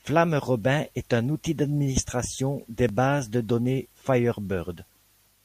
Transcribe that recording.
FlameRobin est un outil d'administration des bases de données Firebird.